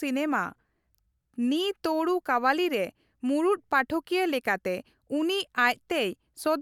cinema ᱱᱤ ᱛᱳᱲᱩ ᱠᱟᱵᱷᱟᱞᱤ ᱨᱮ ᱢᱩᱲᱩᱫ ᱯᱟᱴᱷᱚᱠᱤᱭᱟᱹ ᱞᱮᱠᱟᱛᱮ ᱩᱱᱤ ᱟᱡᱛᱮᱭ ᱥᱚᱫᱚᱨ